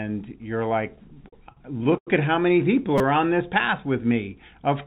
you're like, look at how many people are on this path with me. Of